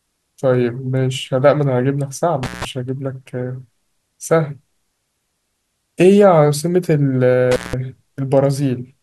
طيب مش لا ما انا هجيب لك صعب مش هجيب لك آه، سهل ايه هي عاصمة ال... آه، البرازيل